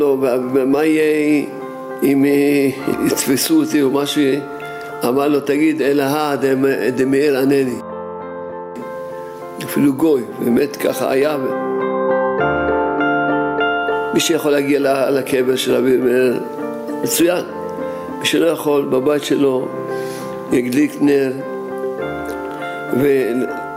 לו, מה יהיה אם יתפסו אותי או משהו יהיה? אמר לו, תגיד, אלהה דמאיר ענני. אפילו גוי, באמת ככה היה. מי שיכול להגיע לקבר של רבי מאיר, מצוין. מי שלא יכול, בבית שלו יגליק נר, וכבוד